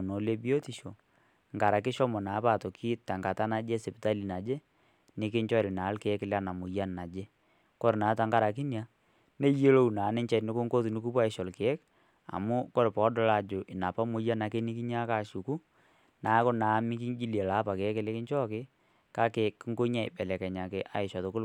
lebiotisho nkaraki ishomo naa apa tenkata naje sipitali naje nikinchori naa irkiek lena moyian naje kore naa tenkaraki ina nayiolou naa ninche enikinko tenikipuo aisho irkiek amu kore peedol ajo enapake moyian nikinyaaka ashuku neeku naa mikingilie lapake kiek likinjooki kake kinkoji aibelekenyaki asiho kulie